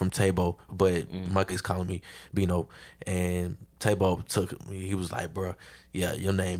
from Tabo. But mm. my calling me Beno, and Tabo took me. He was like, bro, yeah, your name